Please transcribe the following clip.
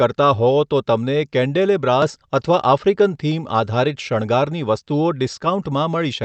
કરતા હો તો તમને કેન્ડેલેબ્રાસ અથવા આફ્રિકન થીમ આધારિત શણગારની વસ્તુઓ ડિસ્કાઉન્ટમાં મળી